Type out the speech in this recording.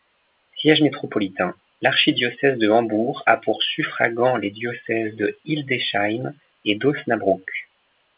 Siège métropolitain, l'archidiocèse de Hambourg a pour suffragants les diocèses de Hildesheim et d'Osnabrück.